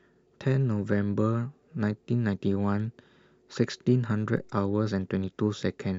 ten November nineteen ninety one sixteen hundred hours and twenty two Seconds